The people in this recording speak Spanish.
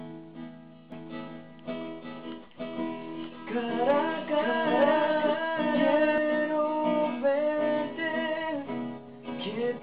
Cara a cara quiero verte, que